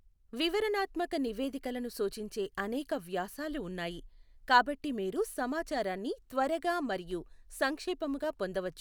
వివరణాత్మక నివేదికలను సూచించే అనేక వ్యాసాలు ఉన్నాయి, కాబట్టి మీరు సమాచారాన్ని త్వరగా మరియు సంక్షేపముగా పొందవచ్చు.